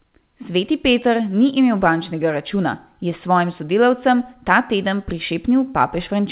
Sveti Peter ni imel bančnega računa, je svojim sodelavcem ta teden prišepnil papež